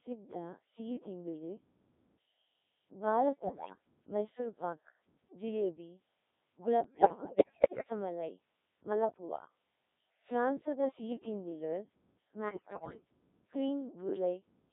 പ്രസിദ്ദ സിഹിഥിന്ദുലു, ഭ്ഹരതദ, മ്യ്സുര്പക്, ജിലേബി, ഗുലബ് ജമുന്, രസമലൈ, മലപുഅ, ഫ്രന്സദ സിഹിഥിന്ദുലു, മച്രോന്, ഛ്രിന് ഭുരേക്,